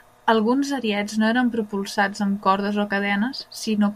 Alguns ariets no eren propulsats amb cordes o cadenes, sinó